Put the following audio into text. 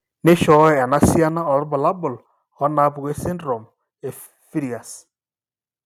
neishooyo enasiana oorbulabul onaapuku esindirom eFrias.